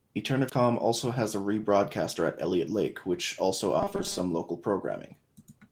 Eternacom also has a rebroadcaster at Elliot Lake, which also offers some local programming.